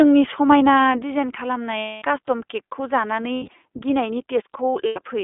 जोंनि समायना डिजाइन खालामनाय कास्टम केकखौ जानानै गिनायनि टेस्टखौ लाफै।